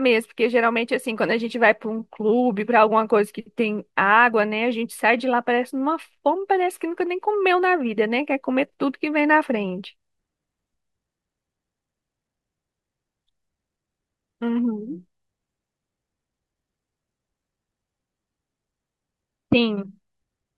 mesmo, porque geralmente assim, quando a gente vai pra um clube, pra alguma coisa que tem água, né? A gente sai de lá parece numa fome, parece que nunca nem comeu na vida, né? Quer comer tudo que vem na frente. Uhum. Sim,